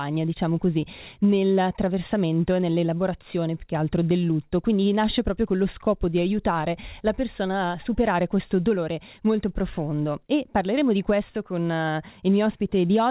diciamo così, nell'attraversamento e nell'elaborazione più che altro del lutto. Quindi nasce proprio con lo scopo di aiutare la persona a superare questo dolore molto profondo e parleremo di questo con uh, il mio ospite di